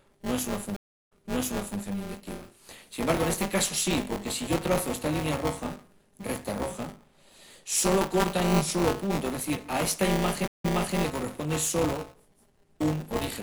no es una función inyectiva. Sin embargo, en este caso sí, porque si yo trazo esta línea roja, recta roja, solo corta en un solo punto, es decir, a esta imagen le corresponde solo un origen,